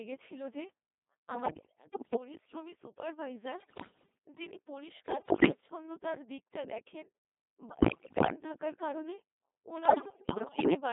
লেগেছিল যে আমাদের এত পরিশ্রমী সুপারভাইজার, যিনি পরিষ্কার পরিচ্ছন্নতার দিকটা দেখেন, বাজেটে টান থাকার কারণে ওনার হয়তো মাইনে